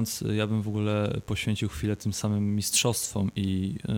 y, ja bym w ogóle poświęcił chwilę tym samym mistrzostwom i